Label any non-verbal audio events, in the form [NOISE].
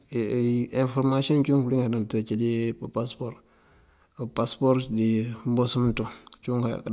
[HESITATION] eforëmasiyoŋ incí wunk bëling dí kandantite aci di pëpasëpor. Pasëpor dí mbos mënţoŋ cíwun